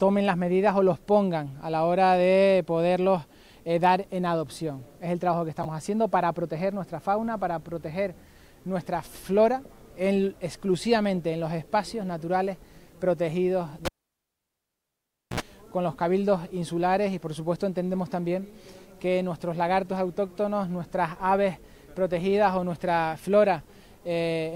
tomen las medidas o los pongan a la hora de poderlos eh, dar en adopción. Es el trabajo que estamos haciendo para proteger nuestra fauna, para proteger nuestra flora exclusivamente en los espacios naturales protegidos de con los cabildos insulares y por supuesto entendemos también que nuestros lagartos autóctonos, nuestras aves protegidas o nuestra flora eh,